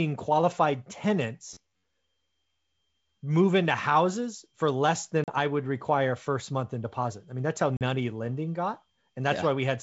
qualified tenants move into houses for less than I would require first month in deposit. I mean, that's how nutty lending got. And that's yeah. why we had